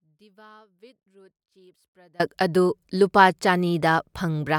Product ꯑꯗꯨ ꯂꯨꯄꯥ ꯆꯅꯤꯗ ꯐꯪꯕ꯭ꯔꯥ?